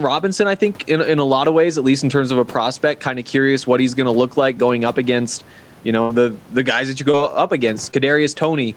Robinson, I think, in in a lot of ways, at least in terms of a prospect. Kind of curious what he's going to look like going up against, you know, the the guys that you go up against, Kadarius Toney,